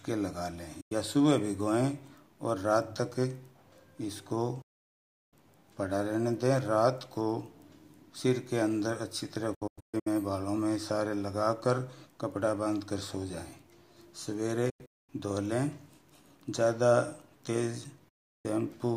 के लगा लें या सुबह भिगोएं और रात तक इसको पड़ा रहने दें रात को सिर के अंदर अच्छी तरह खोपड़ी में बालों में सारे लगा कर कपड़ा बांध कर सो जाएं सवेरे धो लें ज़्यादा तेज़ शैम्पू